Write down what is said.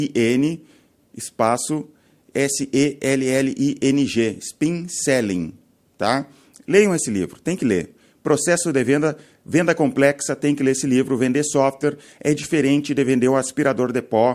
espaço, S-E-L-L-I-N-G, Spin Selling, tá? Leiam esse livro, tem que ler. Processo de venda, venda complexa, tem que ler esse livro. Vender software é diferente de vender o aspirador de pó,